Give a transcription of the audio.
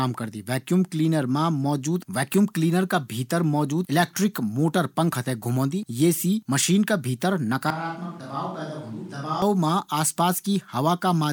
काम करदी। Vacuum cleaner का भीतर मौजूद इलेक्ट्रिक मोटर पंखा थें घूमोन्दी। ये सी मशीन का भीतर नकारात्मक दबाव पैदा होंदु। दबाव मा आस पास की हवा का